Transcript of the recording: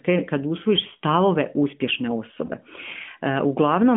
kad usvojiš stavove uspješne osobe. E, uglavnom,